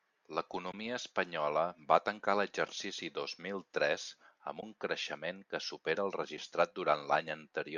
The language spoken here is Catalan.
L'economia espanyola va tancar l'exercici dos mil tres amb un creixement que supera el registrat durant l'any anterior.